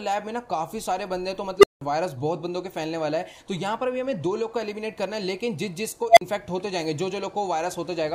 lab में ना काफ़ी सारे बंदे हैं तो मतलब वायरस बहुत बंदों के फैलने वाला है तो यहां पर भी हमें दो लोग को एलिमिनेट करना है लेकिन जिस जिसको इन्फेक्ट होते जाएंगे जो जो लोग को वायरस होते जाएगा